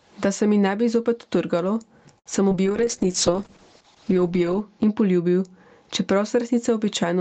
Da se mi ne bi zopet utrgalo, sem objel resnico, jo objel in poljubil, čeprav se resnice običajno